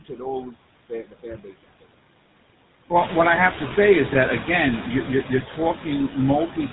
to those fan, the fan base that say that? Well, what I have to say is that again, you, you're, you're talking multi-plat